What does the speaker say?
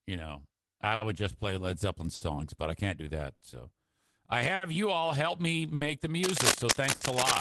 you know, I would just play Led Zeppelin songs, but I can't do that. So I have you all help me make the music. So thanks a lot.